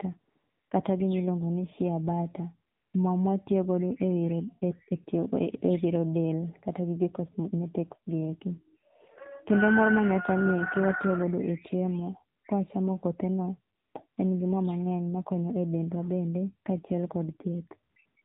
kata gima iluongo ni sheer butter, mo mawatiyogo ewiro del kata gige cosmetics gieki. Mor manyatta niendi watiyogo e chiemo, kichami kotheno, en gi mo mang'eny makonyo edendwa bende kaachiel kod thieth.